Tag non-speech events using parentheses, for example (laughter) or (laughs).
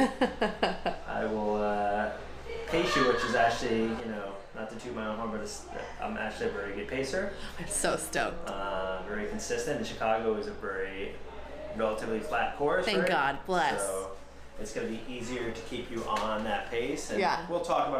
(laughs) I will uh, pace you, which is actually you know not to toot my own horn, but I'm actually a very good pacer. I'm so stoked. Uh, very consistent. And Chicago is a very relatively flat course. Thank right? God. Bless. So, it's going to be easier to keep you on that pace. And yeah. we'll talk about